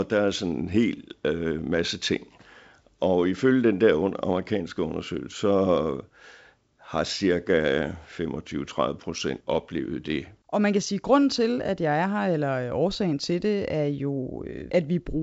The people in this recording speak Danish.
og der er sådan en hel øh, masse ting. Og ifølge den der amerikanske undersøgelse, så har cirka 25-30 procent oplevet det. Og man kan sige, at grunden til, at jeg er her, eller årsagen til det, er jo, øh, at vi bruger